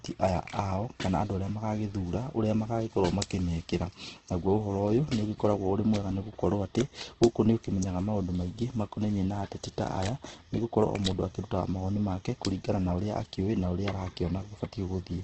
aya ao, kana andũ arĩa magagĩthũra ũrĩa magagĩkorwo makĩmekĩra. Nagũo ũhoro ũyũ nĩ ũgĩkoragwo ũrĩ mwega nĩ gũkurwo atĩ, gũkũ nĩ ũkĩmenyaga maũndũ maĩngĩ makonaĩnĩi na atetĩ ta aya nĩ gũkũrwo o mũndu akĩrũtaga mawoni make kũrĩngana na urĩa akĩũĩ na ũrĩa arakĩona kubatĩe gũthíĩ.